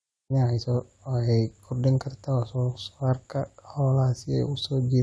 Kenya waxay kordhin kartaa wax soo saarka xoolaha si ay u soo